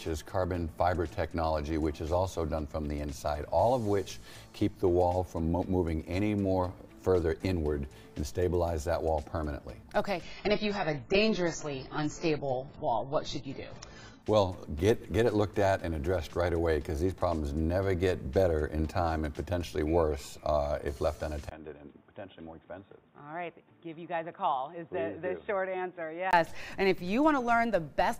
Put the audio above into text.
is carbon fiber technology, which is also done from the inside, all of which keep the wall from moving any more further inward and stabilize that wall permanently. Okay, and if you have a dangerously unstable wall, what should you do? Well, get, get it looked at and addressed right away because these problems never get better in time and potentially worse uh, if left unattended and potentially more expensive. All right, give you guys a call is the, the short answer, yes. And if you want to learn the best